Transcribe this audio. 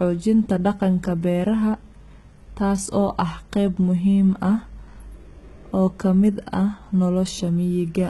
xoojinta dhaqanka beeraha, taas oo ah qayb muhiim ah oo ka mid ah nolosha miyiga.